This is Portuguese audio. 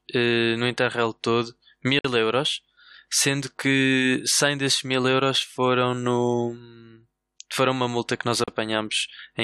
uh, no Interrail todo mil euros, sendo que 100 desses mil euros foram no foram uma multa que nós apanhamos em